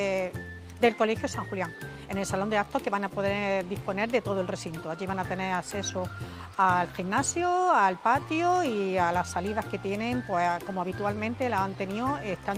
de, del Colegio San Julián, en el Salón de Actos que van a poder disponer de todo el recinto. Allí van a tener acceso al gimnasio, al patio y a las salidas que tienen, pues como habitualmente las han tenido, estando